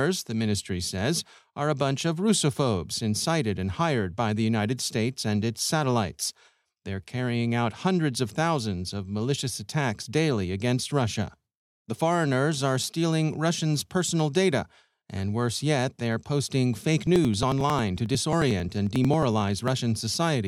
the ministry says, are a bunch of Russophobes incited and hired by the United States and its satellites. They're carrying out hundreds of thousands of malicious attacks daily against Russia. The foreigners are stealing Russians' personal data and worse yet, they are posting fake news online to disorient and demoralize Russian society,